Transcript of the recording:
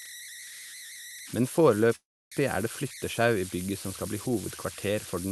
Men foreløpig er det flyttesjau i bygget som skal bli hovedkvarter for den